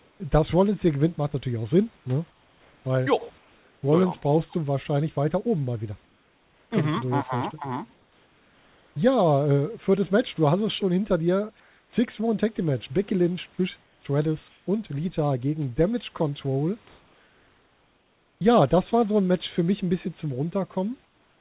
dass Rollins hier gewinnt, macht natürlich auch Sinn, ne? Weil jo. Rollins ja. brauchst du wahrscheinlich weiter oben mal wieder. Kann mhm, ich mir das mhm, vorstellen. Mhm. Ja, äh, viertes Match, du hast es schon hinter dir. Six-One Tag Team Match. Becky Lynch, Trish Stratus und Lita gegen Damage Control. Ja, das war so ein Match für mich ein bisschen zum Runterkommen.